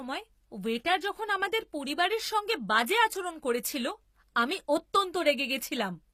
সময় ওয়েটার যখন আমাদের পরিবারের সঙ্গে বাজে আচরণ করেছিল, আমি অত্যন্ত রেগে গেছিলাম।